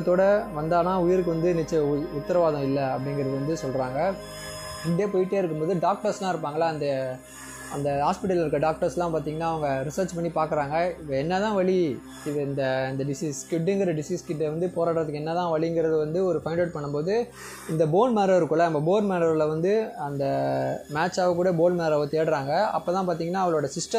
உலகத்தோடு வந்தானா உயிருக்கு வந்து நிச்சய உத்தரவாதம் இல்லை அப்படிங்கிறது வந்து சொல்கிறாங்க இப்படியே போயிட்டே இருக்கும்போது டாக்டர்ஸ்லாம் இருப்பாங்களா அந்த அந்த ஹாஸ்பிட்டலில் இருக்க டாக்டர்ஸ்லாம் பார்த்திங்கன்னா அவங்க ரிசர்ச் பண்ணி பார்க்குறாங்க என்ன தான் வழி இது இந்த இந்த டிசீஸ் கிட்டுங்கிற டிசீஸ் கிட்டே வந்து போராடுறதுக்கு என்ன தான் வழிங்கிறது வந்து ஒரு ஃபைண்ட் அவுட் பண்ணும்போது இந்த போன் மேரோ இருக்குல்ல நம்ம போன் மேரோவில் வந்து அந்த மேட்சாக கூட போன் மேரோவை தேடுறாங்க அப்போ தான் பார்த்திங்கன்னா அவளோட சிஸ்டரோட